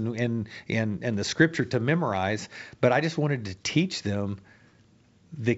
and and and and the scripture to memorize. But I just wanted to teach them the